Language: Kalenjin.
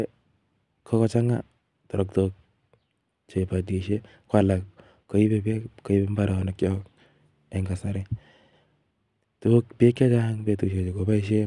kokochangaa terektook, chekibotishien ko alak koibe beek kobaa mbaronokchok